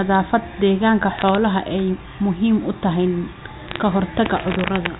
nadaafadda deegaanka xooluhu ay muhiim u tahay ka hortagga cudurrada.